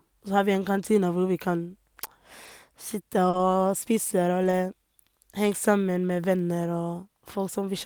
Og så har vi en kantine hvor vi kan sitte og spiser eller henge sammen med venner og folk som vi